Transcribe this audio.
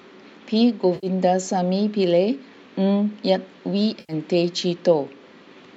P Govindasamy Pillai Ng Yak Whee and Tay Chee Toh